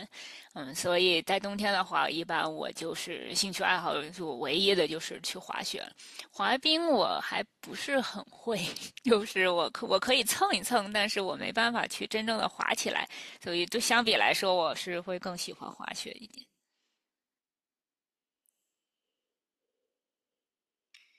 嗯，所以在冬天的话，一般我就是兴趣爱好，就唯一的就是去滑雪。滑冰我还不是很会，就是我可我可以蹭一蹭，但是我没办法去真正的滑起来。所以对相比来说，我是会更喜欢滑雪一点。